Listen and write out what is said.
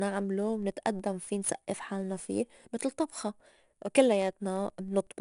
نعملو ونتئدّم في نسئّف حالنا في. متل طبخة كلّياتنا منطبُخ